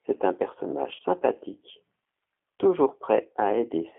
c'est un personnage sympathique, toujours prêt à aider